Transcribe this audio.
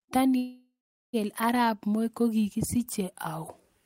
Daniel arap Moi ko kigisichee au